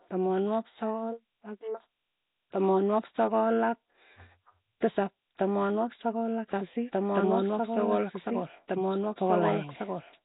tamanwogik sogol ak loo, tamanwogik sogol ak tisap, tamanwogik sogol ak sisiit, tamanwogik sogol ak sogol, pogol aeng'e.